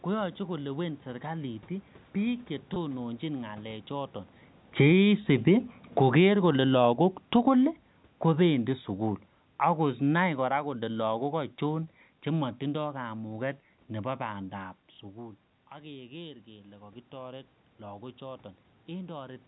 koyache kolewen sirkalit biik che tononchin ngalek choton cheisubi kole lagok tugul ii kopendi sugul akonai kora kole lagok achon chematindoi kamuget ab bandab sugul ak keger kele kakitoret lagok choton kopa